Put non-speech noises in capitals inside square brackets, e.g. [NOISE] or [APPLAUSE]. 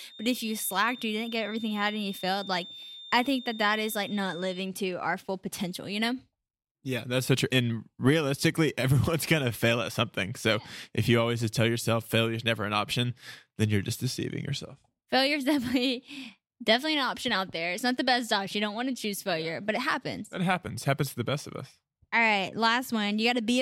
But if you slacked, you didn't get everything you had, and you failed, like I think that that is like not living to our full potential, you know? Yeah, that's such. true. And realistically, [LAUGHS] everyone's going to fail at something. So if you always just tell yourself failure is never an option, then you're just deceiving yourself. Failure is [LAUGHS] definitely definitely an option out there. It's not the best option. You don't want to choose failure, but it happens. It happens. Happens to the best of us. All right, last one. You got to be